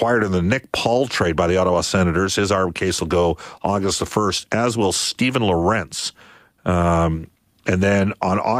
acquired in the Nick Paul trade by the Ottawa Senators. His arm case will go August the 1st, as will Stephen Lorentz. Um, and then on